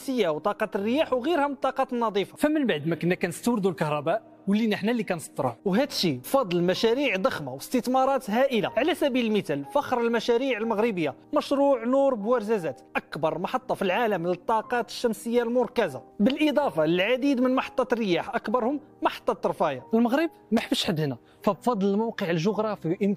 وطاقه الرياح وغيرها من الطاقات النظيفه فمن بعد ما كنا كنستوردوا الكهرباء ولينا حنا اللي كنسطروه وهذا الشيء بفضل مشاريع ضخمه واستثمارات هائله على سبيل المثال فخر المشاريع المغربيه مشروع نور بوارزازات أكبر محطة في العالم للطاقات الشمسية المركزة بالإضافة للعديد من محطات الرياح أكبرهم محطة رفايا المغرب ما حبش حد هنا فبفضل الموقع الجغرافي